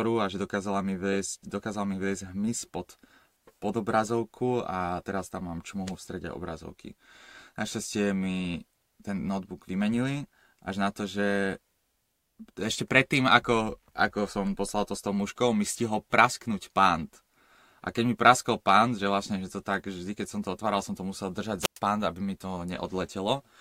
a že dokázala mi viesť, dokázal mi viesť hmyz pod, pod obrazovku a teraz tam mám čmuhu v strede obrazovky. Našťastie mi ten notebook vymenili až na to, že ešte predtým, ako, ako som poslal to s tou muškou, mi stihol prasknúť pant a keď mi praskol pán, že vlastne, že to tak, že vždy, keď som to otváral, som to musel držať pán, aby mi to neodletelo,